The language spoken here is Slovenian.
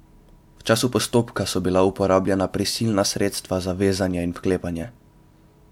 V času postopka so bila uporabljena prisilna sredstva za vezanje in vklepanje.